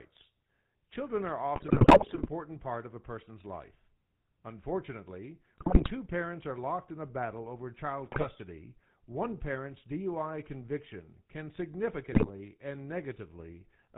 rights. Children are often the most important part of a person's life. Unfortunately, when two parents are locked in a battle over child custody, one parent's DUI conviction can significantly and negatively